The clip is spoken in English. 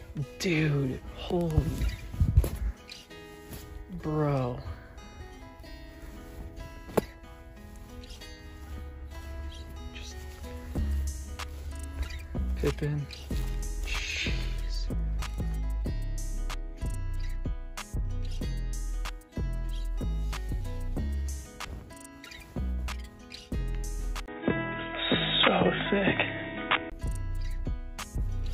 Dude, holy. Bro. Just Pippen.